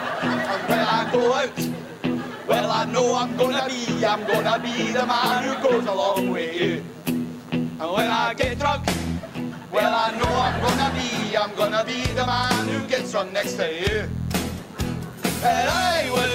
And when I go out, well, I know I'm gonna be, I'm gonna be the man who goes along with you. And when I get drunk, well, I know I'm gonna be, I'm gonna be the man who gets drunk next to you.